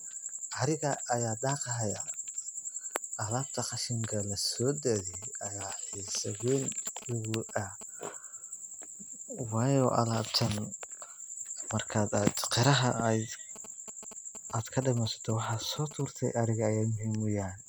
ariga ayaa daaqi haaya alaabta lasoo dadiye waayo marki aad soo turto ariga ayeey